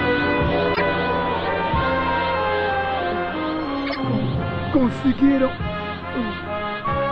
conseguiram.